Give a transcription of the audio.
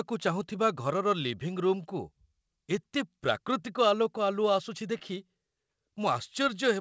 ଚାହୁଁଥିବା ଘରର ଲିଭିଂ ରୁମକୁ ଏତେ ପ୍ରାକୃତିକ ଆଲୋକ ଆଲୁଅ ଆସୁଛି ଦେଖି ମୁଁ ଆଶ୍ଚର୍ଯ୍ୟହେବା